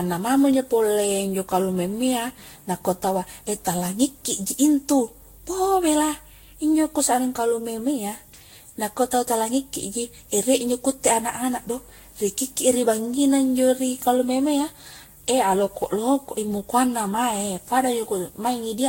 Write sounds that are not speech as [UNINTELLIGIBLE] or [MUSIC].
manna mamo injo pole injo kalumemmea nakua taua [HESITATION] tala ngikki ji intu bou bela injo kusakring kalumemmea nakua taua tala ngikki ji [HESITATION] riek injo ku utte anak-anak do ri kikki i ri bangngina injo ri kalumemea [HESITATION] aloko-loko i mukoang na mae pada [UNINTELLIGIBLE] maingi di